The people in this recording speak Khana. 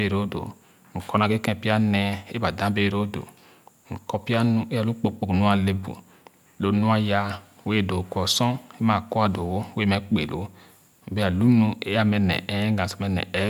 bee hgo doo m kɔ naghe kèn pya nee é ba da bee loo doo m kɔ pya ē alu kpug kpug nu ale bu lo nɔ’a wɛɛ doo kor maa kɔa doowo bee mɛ kpe loo bɛa lu nu ē amɛ ne ɛɛghe ē sa mɛ ne